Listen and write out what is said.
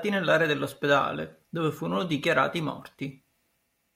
nell'area dell'ospedale, dove furono dichiarati morti.